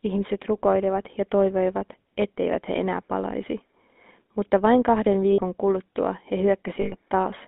ihmiset rukoilivat ja toivoivat, etteivät he enää palaisi. Mutta vain kahden viikon kuluttua he hyökkäsivät taas